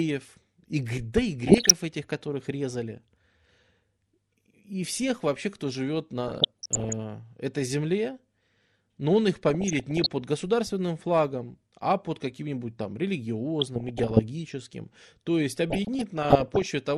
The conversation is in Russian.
и, да и греков этих, которых резали, и всех вообще, кто живет на э, этой земле, но он их помирит не под государственным флагом, а под каким-нибудь там религиозным, идеологическим. То есть объединит на почве